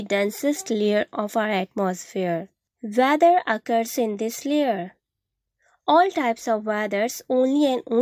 densest layer of our atmosphere. Weather occurs in this layer. All types of weathers only and